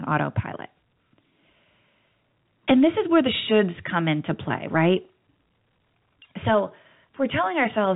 autopilot. And this is where the shoulds come into play, right? So if we're telling ourselves